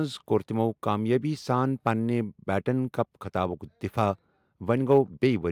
منٛز كور تٕمو کامیٲبی سان پنٕنہِ بیٹَن کپ خٕطابُك دفاہ ،وونہِ گو٘ بیٚیہِ